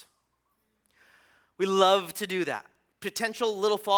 We love to do that. Potential little faults.